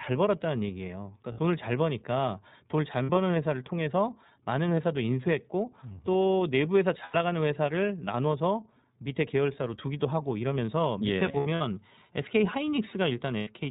잘 벌었다는 얘기예요. 그러니까 돈을 잘 버니까 돈을 잘 버는 회사를 통해서 많은 회사도 인수했고 음. 또 내부에서 잘 나가는 회사를 나눠서 밑에 계열사로 두기도 하고 이러면서 밑에 예. 보면 SK 하이닉스가 일단 SKT